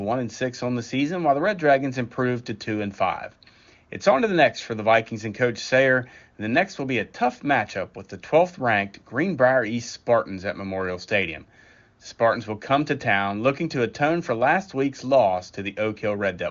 1 and 6 on the season, while the Red Dragons improve to 2 and 5. It's on to the next for the Vikings and Coach Sayer, and the next will be a tough matchup with the 12th ranked Greenbrier East Spartans at Memorial Stadium. The Spartans will come to town looking to atone for last week's loss to the Oak Hill Red